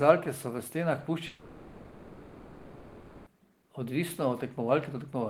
plezalke so v stenah puščale "Odvisno od tekmovalke do